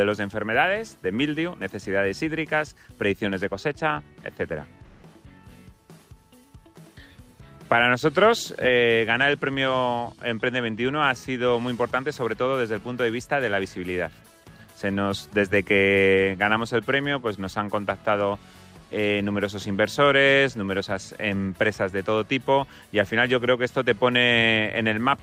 de enfermedades, de mildio, necesidades hídricas, predicciones de cosecha, etc. Para nosotros, eh, ganar el premio Emprende 21 ha sido muy importante, sobre todo desde el punto de vista de la visibilidad. desde que ganamos el premio, pues nos han contactado eh, numerosos inversores, numerosas empresas de todo tipo y al final yo creo que esto te pone en el mapa